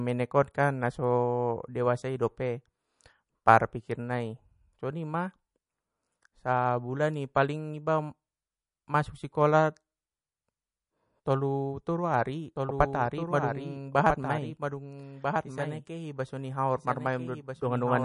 on kan! Naso dewasai dope parpikirnai, sonima! Sabulan i paling iba, masuk sikola tolu- tolu ari opat ari madung bahat mai, sisa nai keiba songoni haor marmayam dot dongan dongan na